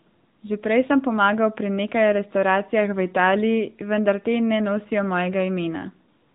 Že prej sem pomagal pri nekaj restavracijah v Italiji, vendar te ne nosijo mojega imena.